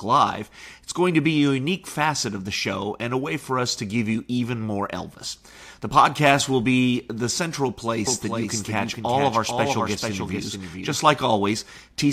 Live, it's going to be a unique facet of the show and a way for us to give you even more Elvis. The podcast will be the central place that you can catch all of our special guest interviews. Just like always,